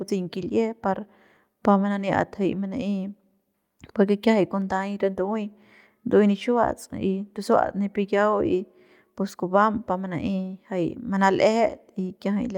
kutseiñ kil'ie par pa mananiat jay mana'ey porque kiajay kunday re ndu'uey nixiuats y ndusuats ne pikiau y pus kubam pa mana'ey jay manal'ejet y kiajay